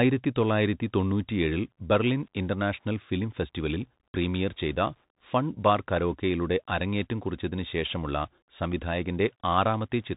ആയിരത്തി തൊള്ളായിരത്തി തൊണ്ണൂറ്റിയേഴിൽ ബെർലിൻ ഇന്റർനാഷണൽ ഫിലിം ഫെസ്റ്റിവലിൽ, പ്രീമിയർ ചെയ്ത 'ഫൺ ബാർ കരോക്കെ'യിലൂടെ അരങ്ങേറ്റം കുറിച്ചതിനു ശേഷമുള്ള സംവിധായകൻ്റെ ആറാമത്തെ